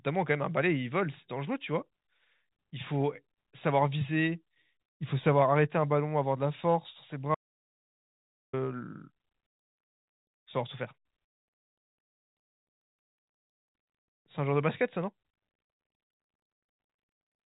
notamment quand même un balai, il vole, c'est dangereux, tu vois. Il faut savoir viser, il faut savoir arrêter un ballon, avoir de la force sur ses bras le, le- savoir tout faire. C'est un genre de basket, ça, non?